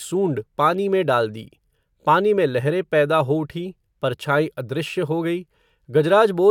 सूंड़ पानी में डाल दी. पानी में लहरें पैदा हो उठीं, परछाईं अदृश्य हो गई. गजराज बोल